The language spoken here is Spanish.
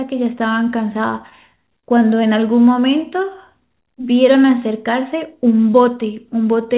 que ya estaban cansadas. cuando en algún momento vieron acercarse un bote, un bote